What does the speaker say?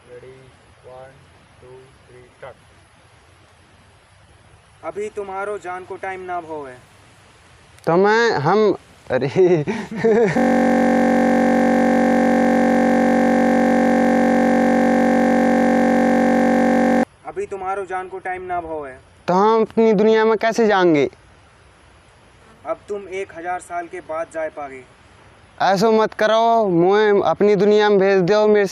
अभी तुम्हारो जान को टाइम ना भो है तो मैं हम अरे अभी तुम्हारो जान को टाइम ना भाव है तो हम अपनी दुनिया में कैसे जाएंगे अब तुम एक हजार साल के बाद जा पागे ऐसो मत करो मुझे अपनी दुनिया में भेज दो मेरी